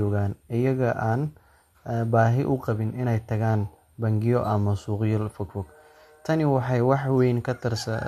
joogaan, iyagoo aan baahi u qabin inay tagaan bangiyo ama suuqyo fogfog. Tani waxay wax weyn ka